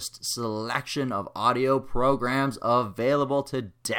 selection of audio programs available today.